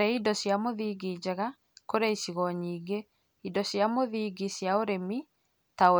indo cia mũthingi njega kũrĩ icigo nyingĩ, indo cia mũthingi cia ũrĩmi ta